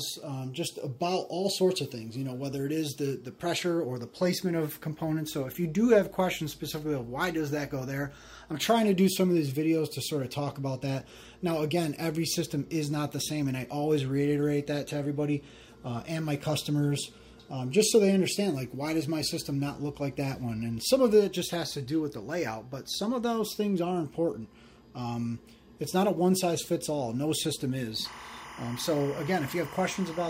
um, just about all sorts of things, you know, whether it is the, the pressure or the placement of components. So if you do have questions specifically of why does that go there, I'm trying to do some of these videos to sort of talk about that. Now, again, every system is not the same, and I always reiterate that to everybody uh, and my customers. Um, just so they understand, like, why does my system not look like that one? And some of it just has to do with the layout, but some of those things are important. Um, it's not a one size fits all. No system is. Um, so again, if you have questions about